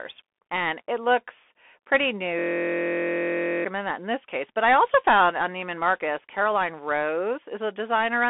and it looks pretty new. recommend that in this case. But I also found on Neiman Marcus, Caroline Rose is a designer on